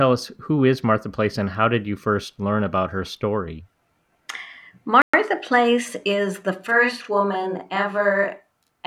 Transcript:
tell us who is Martha Place and how did you first learn about her story? Martha Place is the first woman ever